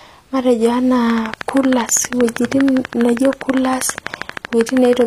matejo enaa coolers iwuejitin naijo coolers, iwuejitin